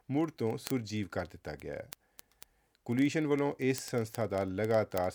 ਮੁੜ ਤੋਂ ਸੁਰਜੀਵ ਕਰ ਦਿੱਤਾ ਗਿਆ ਕੁਲੀਸ਼ਨ ਵੱਲੋਂ ਇਸ ਸੰਸਥਾ ਦਾ ਲਗਾਤਾਰ